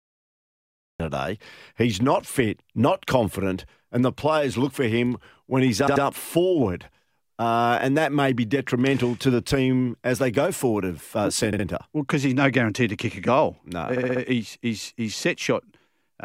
Saturday. He's not fit, not confident, and the players look for him when he's up forward. Uh, and that may be detrimental to the team as they go forward of uh, centre. Well, because he's no guarantee to kick a goal. No, he's, uh, he's, his set shot